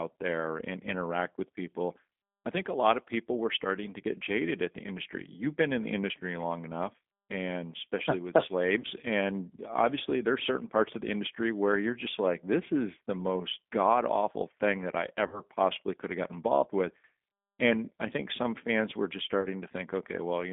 out there and interact with people. I think a lot of people were starting to get jaded at the industry. You've been in the industry long enough and especially with slaves. And obviously, there's certain parts of the industry where you're just like, this is the most god awful thing that I ever possibly could have got involved with. And I think some fans were just starting to think, okay, well, you